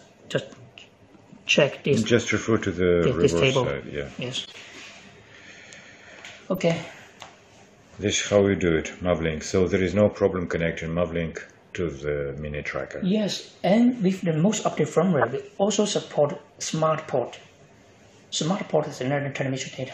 just check this just refer to the this, reverse this table. side yeah yes okay this is how you do it, MAVLink. So there is no problem connecting MAVLink to the mini tracker. Yes, and with the most updated firmware, we also support SmartPort. SmartPort is another transmission data